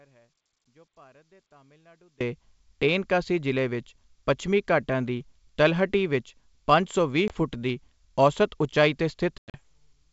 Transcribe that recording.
ਦੇ ਟੇਨਕਾਸੀ ਜ਼ਿਲ੍ਹੇ ਵਿੱਚ ਪੱਛਮੀ ਘਾਟਾਂ ਦੀ ਤਲਹਟੀ ਵਿੱਚ ਪੰਜ ਸੌ ਵੀਹ ਫੁੱਟ ਦੀ ਔਸਤ ਉਚਾਈ 'ਤੇ ਸਥਿਤ ਹੈ।